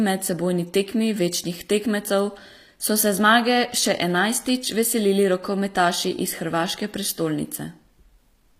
medsebojni tekmi večnih tekmecev so se zmage še enajstič veselili rokometaši iz hrvaške prestolnice.